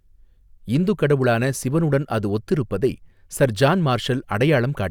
இந்து கடவுளான சிவனுடன் அது ஒத்திருப்பதை சர் ஜான் மார்ஷல் அடையாளம்